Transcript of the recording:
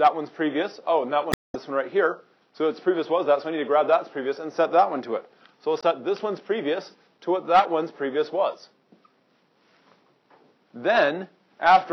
that one's previous. Oh, and that one is this one right here. So its previous was that, so I need to grab that's previous and set that one to it. So I'll set this one's previous to what that one's previous was. Then, after